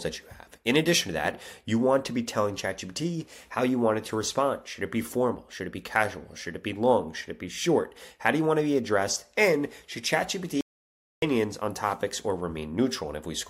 that you have? In addition to that, you want to be telling ChatGPT how you want it to respond. Should it be formal? Should it be casual? Should it be long? Should it be short? How do you want to be addressed? And should ChatGPT opinions on topics or remain neutral? And if we scroll